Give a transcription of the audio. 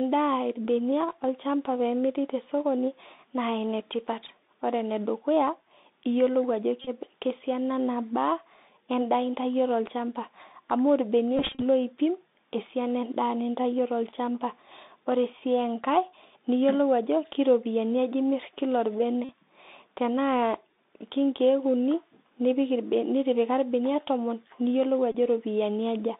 endaa ilbeniak olchamba peeyie emiri tosokoni naa entoki etipat oleng koree ene dukuya iyiolou ajoo kebaaa esiana endaa nintyio too olchamba amu irbenia oshii loipim esiana endaa nintayo too olchamba koree siii enkae niyioluo ajoo karoopiyiani ajaa imiir kila olbene tenaa kaa nkek unii nitipika ilbeniak tomon niyiolou ajoo kajaa nena